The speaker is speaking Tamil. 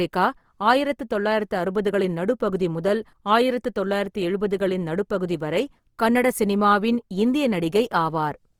சந்திரிகா ஆயிரத்து தொள்ளாயிரத்து அறுபதுகளின் நடுப்பகுதி முதல் ஆயிரத்து தொள்ளாயிரத்து எழுபதுகளின் நடுப்பகுதி வரை கன்னட சினிமாவின் இந்திய நடிகை ஆவார்.